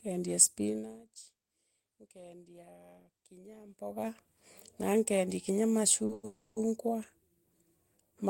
nkendia spinach, nkeendia kinya mpoga, na nkeendia kinya mashonkwa,